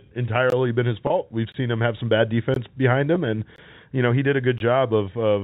entirely been his fault. We've seen him have some bad defense behind him, and you know, he did a good job of of